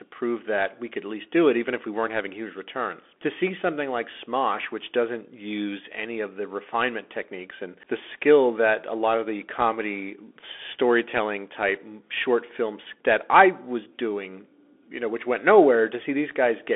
prove that we could at least do it, even if we weren't having huge returns. To see something like Smosh, which doesn't use any of the refinement techniques and the skill that a lot of the comedy storytelling type short films that I was doing, you know, which went nowhere, to see these guys get